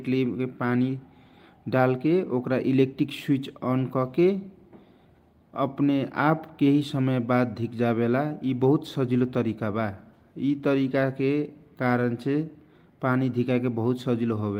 केटली मे पानी डाल के ओकर इलेक्ट्रीक स्विच अन करके अपने आप कौने समय मे तातेजाला । यि तरिका के कारण छे पानी धिकाय के बहुत सजिलो हो